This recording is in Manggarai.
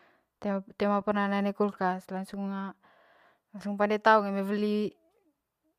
toe ma perna na one kulkas lansung pande taung eme weli